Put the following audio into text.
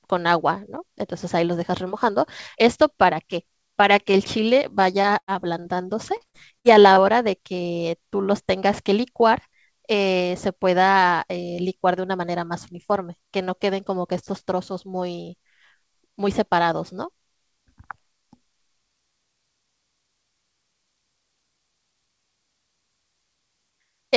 con agua, ¿no? Entonces ahí los dejas remojando. ¿Esto para qué? Para que el chile vaya ablandándose y a la hora de que tú los tengas que licuar, eh, se pueda eh, licuar de una manera más uniforme, que no queden como que estos trozos muy, muy separados, ¿no?